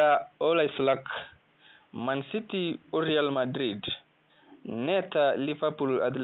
oo Laisulak: Mancity o Real Madrid neeta Liverpool